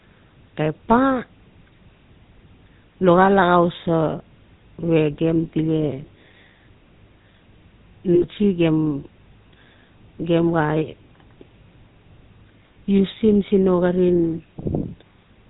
Okay pa luxaal axau so we gem tile notsi gem-gem xaa usim sin no xarin